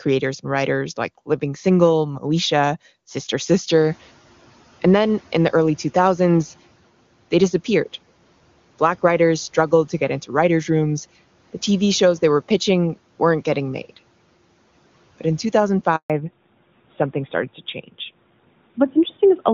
creators and writers like Living Single, Moesha, Sister Sister. And then in the early 2000s, they disappeared. Black writers struggled to get into writers' rooms. The TV shows they were pitching weren't getting made. But in 2005, something started to change. What's interesting is a